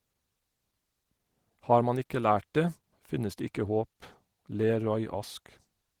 Har man ikke lært det , finnes det ikke håp , ler Roy Ask.